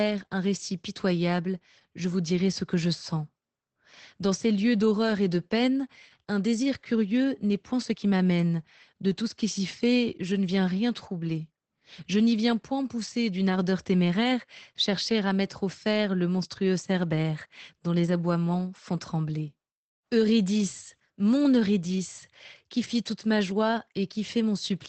faire un récit pitoyable, je vous dirai ce que je sens. Dans ces lieux d'horreur et de peine, un désir curieux n'est point ce qui m'amène. De tout ce qui s'y fait, je ne viens rien troubler. Je n'y viens point pousser d'une ardeur téméraire, chercher à mettre au fer le monstrueux cerbère, dont les aboiements font trembler. Eurydice, mon Eurydice, qui fit toute ma joie et qui fait mon supplice,